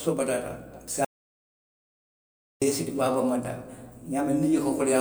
basoo bataata, saa, bee siti fo a banbanta, niijio ka koleyaa